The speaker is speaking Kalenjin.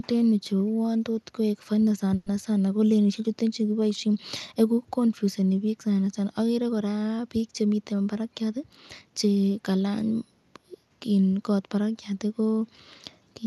yutenyu cheuon tot koek funny ko lanishek chuten chu chekiboisyen confuseni bik, agere kora bik chemiten barakyat chekalany kot barakyat ko